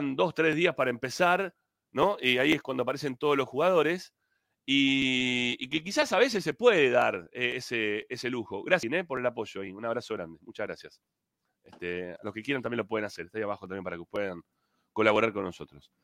dos, tres días para empezar, ¿no? Y ahí es cuando aparecen todos los jugadores. Y, que quizás a veces se puede dar ese, ese, lujo. Gracias, Martín, por el apoyo y un abrazo grande. Muchas gracias. Este, a los que quieran también lo pueden hacer. Está ahí abajo también para que puedan colaborar con nosotros.